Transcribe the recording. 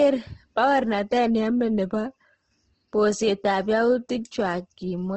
bawoornatet neyamee nebo boseetab yautik chwaak " kimwa.